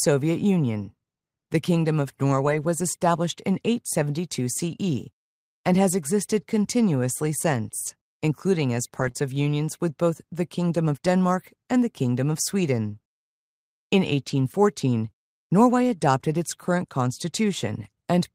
Soviet Union. The Kingdom of Norway was established in 872 CE and has existed continuously since, including as parts of unions with both the Kingdom of Denmark and the Kingdom of Sweden. In 1814, Norway adopted its current constitution and